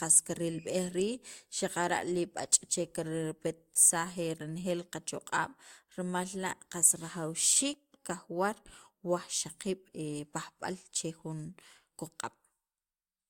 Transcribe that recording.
qas kirilb'ej riij xaqara' li ibach' che kirpetsaj renejeel qachoq'a'b rimal la' qas rajawxiik kajwar wajxaqiib' pajb'al che jun ko'k q'ab'.